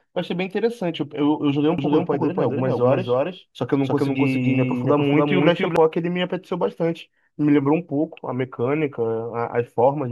eu achei bem interessante. Eu, eu, eu joguei um pouco do Play 2, né, algumas horas, só que eu não consegui me aprofundar muito e o Last Epoch ele me apeteceu bastante. Me lembrou um pouco a mecânica, a- as formas de